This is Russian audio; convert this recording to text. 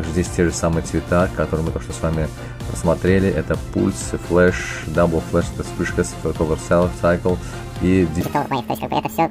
здесь те же самые цвета, которые мы только что с вами рассмотрели. Это пульс, флэш, дабл флэш, это вспышка, color cycle, и Digital Wave. То есть, как бы это все